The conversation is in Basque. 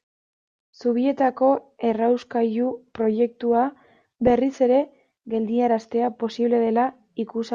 Zubietako errauskailu proiektua berriz ere geldiaraztea posible dela